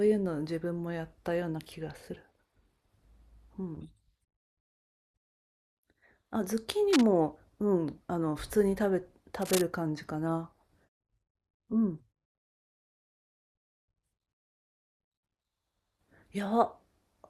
ういうの自分もやったような気がする。うん。あ、ズッキーニも、うん、あの、普通に食べ、食べる感じかな。うん。いや、